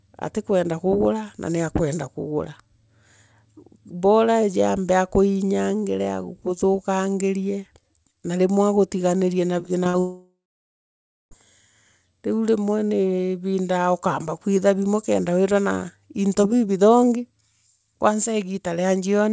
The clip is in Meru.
Atikuenda kugura na niakuenda kugura. Bora aiye akuinyangire, akuthukangirie na rimwe agutigaririe nabio naagu Rili rimwe nilindaa ukaamba kuitha bimwe kenda gwithirwa naa into bibithongi kwanza igitia ria jioni